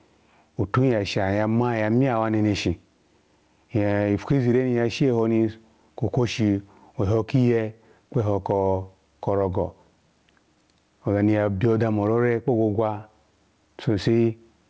otuhi ya sha, iya ma yamya wo neneshi, eipu kizire ni ya shi eho kwokwo shi, eho ki ye kpo eho korogo, oza ni ya dami, orore kpogwogwa, sose